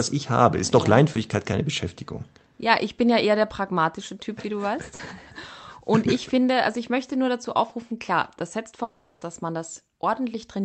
was ich habe, ist doch ja. Leinenführigkeit keine Beschäftigung. Ja, ich bin ja eher der pragmatische Typ, wie du weißt. Und ich finde, also ich möchte nur dazu aufrufen, klar, das setzt dass man das ordentlich